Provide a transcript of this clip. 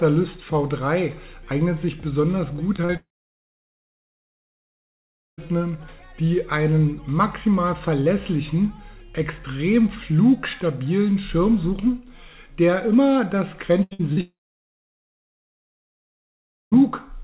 V3 eignet sich besonders gut halt Fortgeschrittene, die einen maximal verlässlichen extrem flugstabilen Schirm suchen, der immer das Quäntchen Sicherheit genug